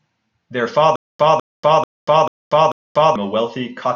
Their father, a wealthy cotton